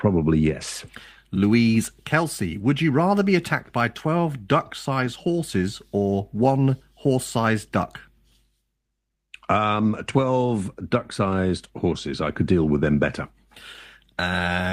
probably yes. Louise Kelsey, would you rather be attacked by 12 duck sized horses or one horse sized duck? Um, 12 duck sized horses. I could deal with them better. Uh,